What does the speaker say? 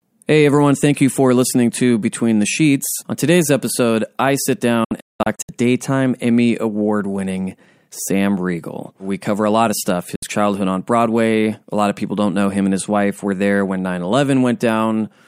Hey everyone, thank you for listening to Between the Sheets. On today's episode, I sit down and talk to Daytime Emmy Award winning Sam Riegel. We cover a lot of stuff his childhood on Broadway. A lot of people don't know him and his wife were there when 9 11 went down,